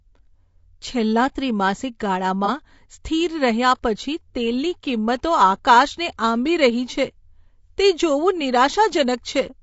છેલ્લા ત્રિમાસિક ગાળામાં સ્થિર રહ્યા પછી તેલની કિંમતો આકાશને આંબી રહી છે તે જોવું નિરાશાજનક છે.